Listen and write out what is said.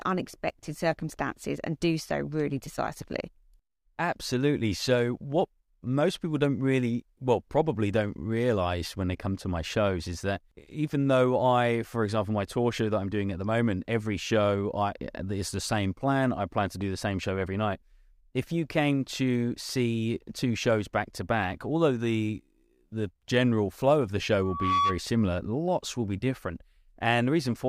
to unexpected circumstances and do so really decisively? Absolutely. So, what most people don't really, well, probably don't realize when they come to my shows is that even though I, for example, my tour show that I'm doing at the moment, every show I, is the same plan. I plan to do the same show every night. If you came to see two shows back to back, although the the general flow of the show will be very similar. Lots will be different. And the reason for